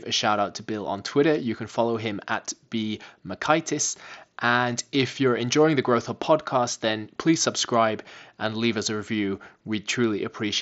a shout out to Bill on Twitter. You can follow him at B And if you're enjoying the Growth Hub podcast, then please subscribe and leave us a review. We truly appreciate